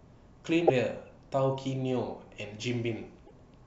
Clean Clear Tao Kae Noi and Jim Beam